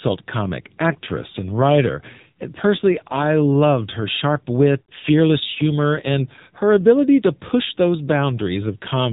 insult comic, actress, and writer. And personally, I loved her sharp wit, fearless humor, and her ability to push those boundaries of comedy.